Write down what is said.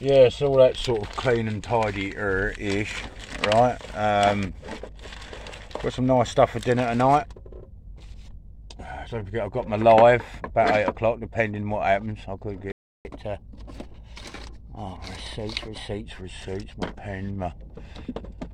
yeah, so all that sort of clean and tidy-ish, right? Um, Got some nice stuff for dinner tonight. Don't forget, I've got my live about 8 o'clock, depending what happens. I could get, to. Uh, oh, receipts, receipts, receipts, my pen, my...